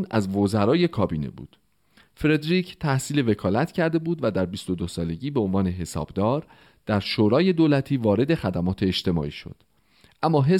از وزرای کابینه بود فردریک تحصیل وکالت کرده بود و در 22 سالگی به عنوان حسابدار در شورای دولتی وارد خدمات اجتماعی شد اما حس